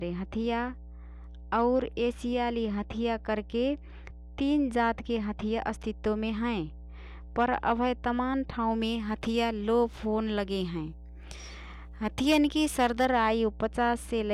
हथिया और एसियाली हथिया करके तीन जातके हथिया अस्तित्वमे हएँ । पर अभए तमान ठावँमे हथिया लोप होन लगे हएँ । हथियनकी सरदर आयु ५० से